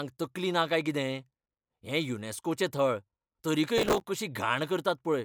तकली ना काय कितें? हें युनेस्कोचें थळ, तरीकय लोक कशी घाण करतात पळय.